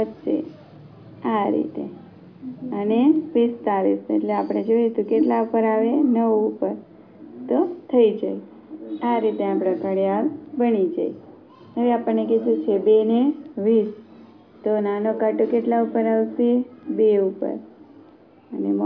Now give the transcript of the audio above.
વચ્ચે આ રીતે અને પિસ્તાલીસ એટલે આપણે જોઈએ તો કેટલા ઉપર આવે નવ ઉપર તો થઈ જાય આ રીતે આપણે ઘડિયાળ બની જાય હવે આપણને કીધું છે બે ને વીસ તો નાનો કાંટો કેટલા ઉપર આવશે બે ઉપર અને